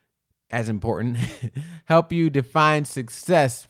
as important, help you define success